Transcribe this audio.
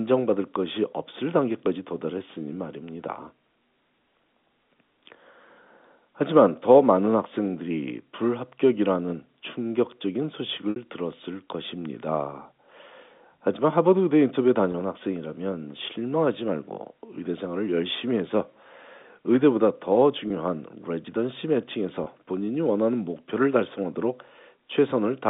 인정받을 것이 없을 단계까지 도달했으니 말입니다. 하지만 더 많은 학생들이 불합격이라는 충격적인 소식을 들었을 것입니다. 하지만 하버드 의대 인터뷰에 다녀온 학생이라면 실망하지 말고 의대 생활을 열심히 해서 의대보다 더 중요한 레지던시 매칭에서 본인이 원하는 목표를 달성하도록 최선을